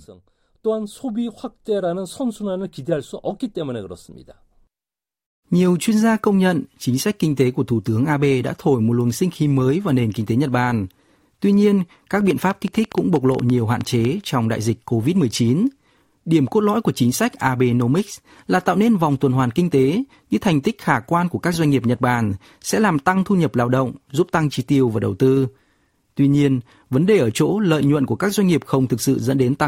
Nhiều chuyên gia công nhận chính sách kinh tế của Thủ tướng Abe đã thổi một luồng sinh khí mới vào nền kinh tế Nhật Bản. Tuy nhiên, các biện pháp kích thích cũng bộc lộ nhiều hạn chế trong đại dịch COVID-19. Điểm cốt lõi của chính sách Abenomics là tạo nên vòng tuần hoàn kinh tế như thành tích khả quan của các doanh nghiệp Nhật Bản sẽ làm tăng thu nhập lao động, giúp tăng chi tiêu và đầu tư. Tuy nhiên, vấn đề ở chỗ lợi nhuận của các doanh nghiệp không thực sự dẫn đến tăng